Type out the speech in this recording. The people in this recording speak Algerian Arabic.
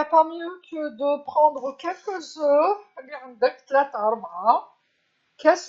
أفضل من أخذ حبات بيض اللي عندك، تلاته ربعه، كاس